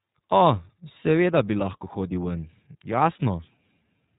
O, seveda bi lahko hodil ven, jasno.